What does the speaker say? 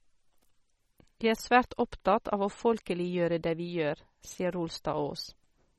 Vi er svært opptatt av å folkeliggjøre det vi gjør, sier Rolstadås.